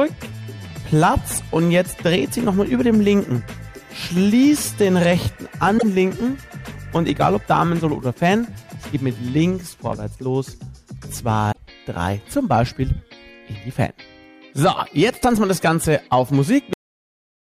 Platz und jetzt dreht sie nochmal über dem linken. Schließt den rechten an den linken und egal ob Damen, oder Fan, es geht mit links vorwärts los. Zwei, drei, zum Beispiel in die Fan. So, jetzt tanzt man das Ganze auf Musik. Wir